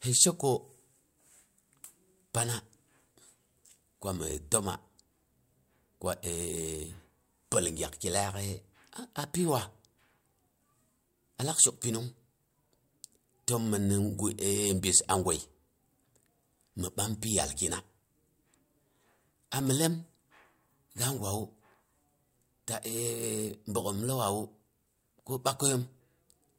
Hi sheko, pana, ku mhi timma ko pəal gyakg ki laaghe? A a pi wa alak shok pəallong timi ni gwai a bis a gwai mhi ɓampi tal kinna, a myellen ga gwawu, ta bogghom lauwawu ko ɓakaiyom